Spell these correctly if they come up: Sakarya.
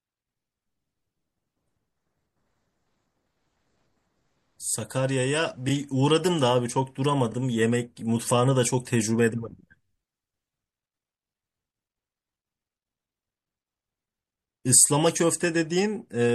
Sakarya'ya bir uğradım da abi çok duramadım. Yemek mutfağını da çok tecrübe edemedim. Islama köfte dediğin